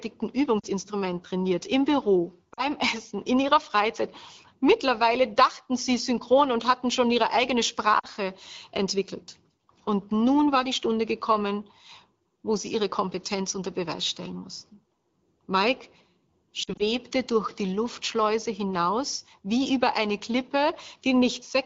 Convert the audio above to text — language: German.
Übungsinstrument trainiert, im Büro, beim Essen, in ihrer Freizeit. Mittlerweile dachten sie synchron und hatten schon ihre eigene Sprache entwickelt. Und nun war die Stunde gekommen, wo sie ihre Kompetenz unter Beweis stellen mussten. Mike schwebte durch die Luftschleuse hinaus, wie über eine Klippe, die nicht sechs